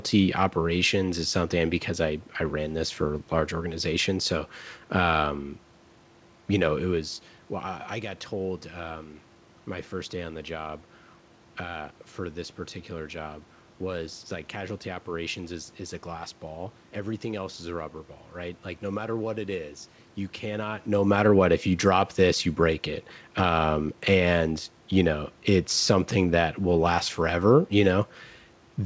operations is something and because i i ran this for large organizations so um you know it was well i, I got told um my first day on the job uh, for this particular job was like casualty operations is is a glass ball. Everything else is a rubber ball, right? Like no matter what it is, you cannot. No matter what, if you drop this, you break it. Um, and you know it's something that will last forever. You know,